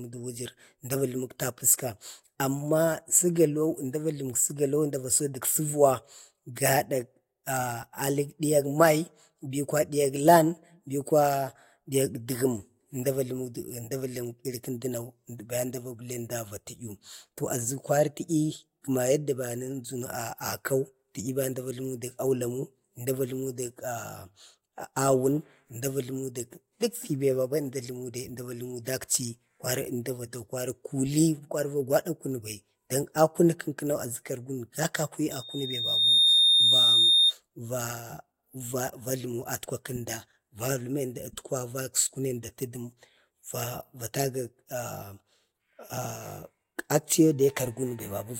jlumuduk wujur, əmda va jləmak tapəska. amma sugalwau əmda va jləmək suvuwa əmda va sau dək suvuwa gadak, ah alək dəyak nai, bi kwaya diyak lan bi kwaya diyak dəgəm, əmda va jləmukək, əmda va jləmədək iri kəndunau, va əmda va bəlimda əmda va tə yu. to aʒu kwari tə'yi kəma yadda nə ʒənu akau, təyi ba ənda vajləmu dək aulamu, ah əmda va jləmu dək ah dək awun, əmda va jləmək duk fibaba əmda va jləmu dai, əmda va jləmu dak chi, kwari əmda va tau, kwari kuli, kwari va kwada kunubai. don akunək kənkənau aʒu kargun, ga kakwuyu akunu be babu va va vajlumu atkwa kənda. va jləmenda ətkwa, vaskune ənda tədəm, va vatagak ah ah akchiye da kargunən babu